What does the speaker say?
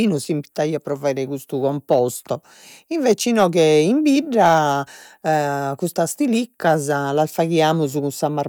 'inu s'impitaiat pro fagher custu composto, invece inoghe in bidda custas tiliccas las faghiamus cun sa